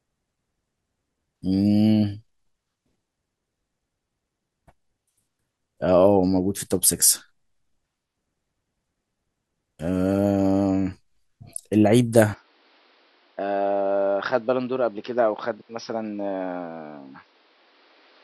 مم. اه هو موجود في التوب 6 أه اللعيب ده أه خد بالون دور قبل كده او خد مثلا أه